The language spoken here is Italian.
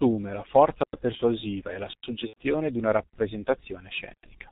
assume la forza persuasiva e la suggestione di una rappresentazione scenica.